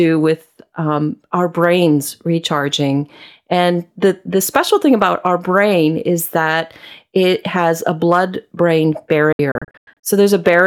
do with um, our brains recharging. And the, the special thing about our brain is that it has a blood brain barrier. So there's a